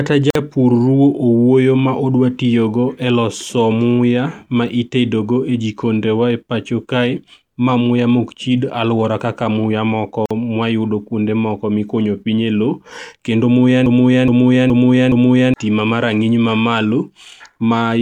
kata jopur ruwo uwuoyo modwa tiyogo e loso muya ma itego e jikondewa e pacho kae. Mae muya mok chid alwora kaka muya moko mwa yudo kuonde moko mikunyo piny e lo, kendo muyani stima ma rang'iny ma malo ma